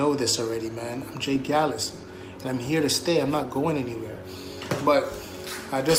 know this already, man. I'm Jay Gallis, and I'm here to stay. I'm not going anywhere. But I just